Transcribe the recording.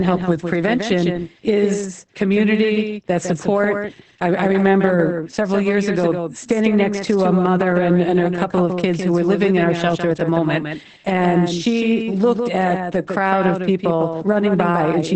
can help with prevention is community, that support, I, I, remember several years ago standing next to a mother and, and a couple of kids who were living in our shelter at the moment. And she looked at the crowd of people running by and